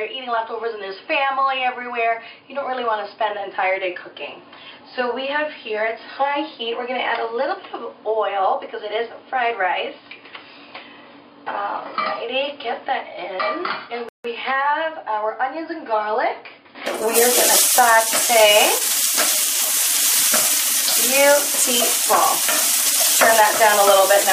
you're eating leftovers and there's family everywhere. You don't really want to spend the entire day cooking. So we have here, it's high heat. We're going to add a little bit of oil because it is fried rice. Alrighty, get that in. And we have our onions and garlic that we are going to saute. Beautiful. Turn that down a little bit